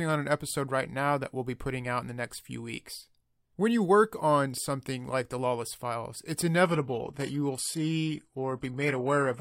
on an episode right now that we'll be putting out in the next few weeks. When you work on something like the Lawless Files, it's inevitable that you will see or be made aware of